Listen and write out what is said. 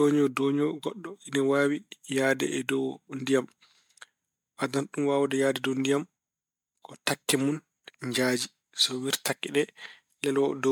dooño dooño goɗɗo ine waawi yahde e dow ndiyam. Addanta ɗum waawde yahde dow ndiyam ko takke mun njaaji. So werti takke ɗe, leloo dow